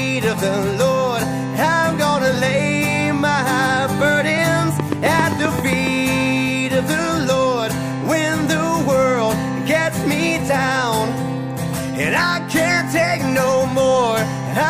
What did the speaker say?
of the Lord. I'm gonna lay my burdens at the feet of the Lord when the world gets me down and I can't take no more.